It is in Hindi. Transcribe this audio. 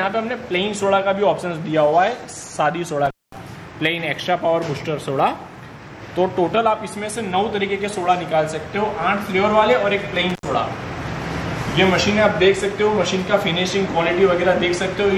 यहाँ पे हमने प्लेन सोडा का भी ऑप्शन दिया हुआ है सादी soda plane extra power booster soda तो टोटल आप इसमें से नौ तरीके के सोडा निकाल सकते हो आठ फ्लेवर वाले और एक प्लेन सोडा ये मशीन आप देख सकते हो मशीन का फिनिशिंग क्वालिटी वगैरह देख सकते हो